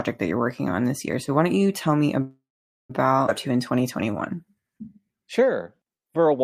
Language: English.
project that you're working on this year. So why don't you tell me about up to in 2021? Sure. For a